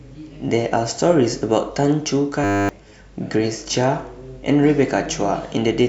There Are stories about Tan Choo Kai Grace Chia and Rebecca Chua in The